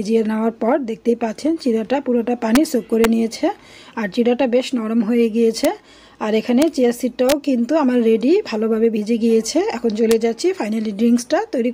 ভিজিয়ে নেওয়ার পর দেখতেই পাচ্ছেন চিরাটা পুরোটা পানি সোক করে নিয়েছে আর চিরাটা বেশ নরম হয়ে গিয়েছে আর এখানে চিয়া সিটটাও কিন্তু আমার রেডি ভালোভাবে ভিজে গিয়েছে এখন চলে যাচ্ছি ফাইনালি ড্রিঙ্কসটা তৈরি